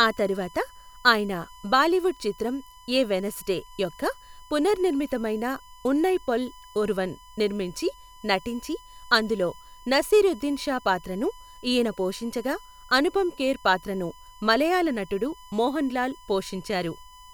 ఆ తరువాత ఆయన బాలీవుడ్ చిత్రం ఎ వెన్సెడే యొక్క పునర్నిర్మితమైన ఉన్నైపోల్ ఒరువన్ నిర్మించి నటించి, అందులో నసీరుద్దీన్ షా పాత్రను ఈయన పోషించగా అనుపమ్ ఖేర్ పాత్రను మలయాళ నటుడు మోహన్ లాల్ పోషించారు.